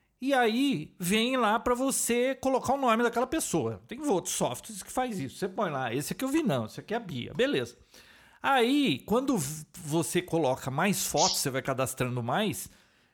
e aí vem lá para você colocar o nome daquela pessoa. Tem outros softwares que faz isso. Você põe lá, esse aqui eu vi não, esse aqui é a Bia. Beleza. Aí, quando você coloca mais fotos, você vai cadastrando mais.